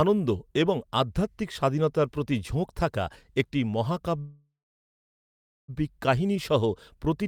আনন্দ এবং আধ্যাত্মিক স্বাধীনতার প্রতি ঝোঁক থাকা একটি মহাকাব্যিক কাহিনী সহ প্রতিটি